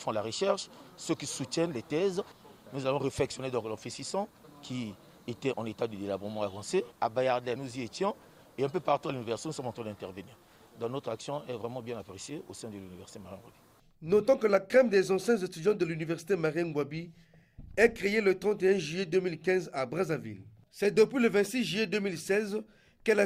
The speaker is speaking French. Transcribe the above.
font la recherche, ceux qui soutiennent les thèses. Nous allons réflexionner dans l'office qui était en état de délabrement avancé. À Bayardin, nous y étions et un peu partout à l'université, nous sommes en train d'intervenir. Donc notre action est vraiment bien appréciée au sein de l'université marien Notons que la crème des anciens étudiants de l'université marien Wabi est créée le 31 juillet 2015 à Brazzaville. C'est depuis le 26 juillet 2016 qu'elle a